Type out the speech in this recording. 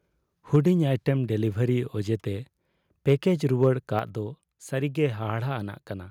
ᱦᱩᱲᱤᱡ item delivery ᱚᱡᱮᱛᱮ package ᱨᱩᱣᱟᱹᱲ ᱠᱟᱜ ᱫᱚ ᱥᱟᱹᱨᱤᱜᱮ ᱦᱟᱦᱟᱲᱟᱜ ᱟᱱᱟᱜ ᱠᱟᱱᱟ ᱾